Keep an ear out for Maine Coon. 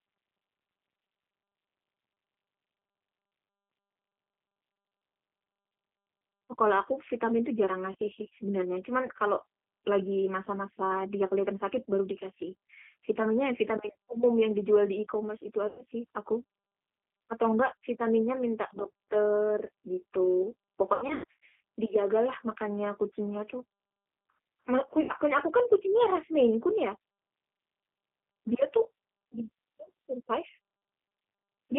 kalau aku vitamin tuh jarang ngasih sih sebenarnya cuman kalau lagi masa-masa dia kelihatan sakit baru dikasih vitaminnya yang vitamin umum yang dijual di e-commerce itu sih aku atau enggak vitaminnya minta dokter gitu pokoknya dijagalah makannya kucingnya tuh Ma- punya punya aku kan kucingnya ras Maine Coon ya dia tuh dia survive dia